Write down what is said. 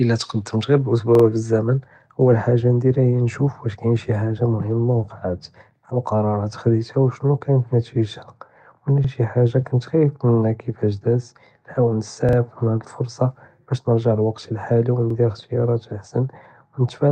אלא תקדמת גר אסבוע בילזמן וחדה נדירה היא נשוף ווש קיין שי חאגה מומנה ווקעת בחר קראראת חדיתה ו שנו كانت נתי'גתה ו לא שי חאגה كنت חאיף מינה כיפאש דאזת נהאול נסתאפד מהאד אלפרסה באש נרג'ע לווקטי אלחאלי ו נדיר אחקתיאראת אחשן ונתפאדה